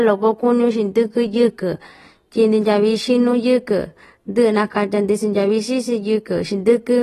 loko kuñu xindɨkɨ yɨkɨ tyiꞌi‑ndi ndyavixin nuu yɨkɨ ndɨꞌɨ nakatya‑ndi chiꞌin ndyavixin chiꞌin yɨkɨ xindɨkɨ